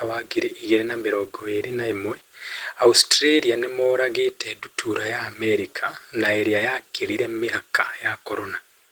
wa ngiri igĩrĩ na mĩrongo ĩrĩ na ĩmwe, Australia nĩmoragĩte ndutura ya Amerika na irĩa yakĩrire mĩhaka ya Corona.